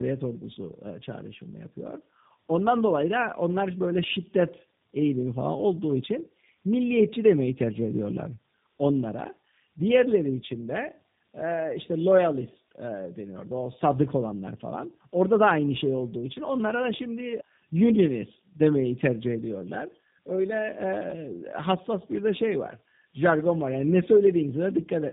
Ordusu e, çağrışımı yapıyor. Ondan dolayı da onlar böyle şiddet eğilimi falan olduğu için milliyetçi demeyi tercih ediyorlar onlara. Diğerleri için de e, işte loyalist e, deniyordu. O sadık olanlar falan. Orada da aynı şey olduğu için onlara da şimdi unionist demeyi tercih ediyorlar. Öyle e, hassas bir de şey var. Jargon var. Yani ne söylediğinize de dikkat